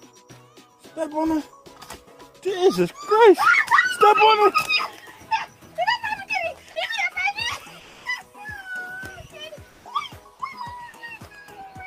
Step on it. Jesus Christ. Step on it.